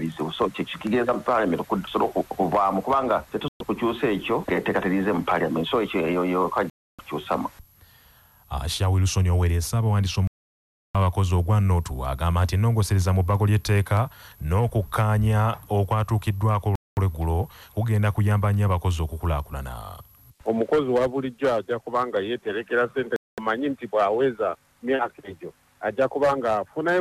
bizibu so kigeza mu parliament kudusoro kuvaamu kubanga tetusobola kukyusa ekyo eteekaterize mu parliament so ekyo eyo yo kagigenda kukyusamu asha wilson yoweri esaba wandisi abakozi ogwa nootu agamba nti ennongosereza mu bbago lyetteeka n'okukkaanya okwatuukiddwako olunaku lweggulo kugenda kuyamba nnyo abakozi okukulaakulana omukozi wa bulijjo ajja kuba nga yeeterekera sente ng'amanyi nti bw'aweza myaka egyo ajja kuba nga afunayo